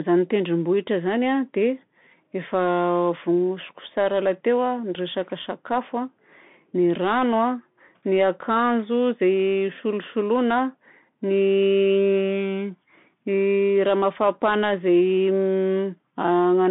amin'izany tendrombohitra zany a, dia efa vognosoko tsara lahateo a ny resaka sakafo a, ny rano a, ny akanjo zay isolosoloana, ny ny raha mafapana zay agnanovagna